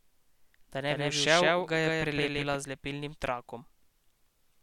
Da ne bi ušel, ga je prelepila z lepilnim trakom.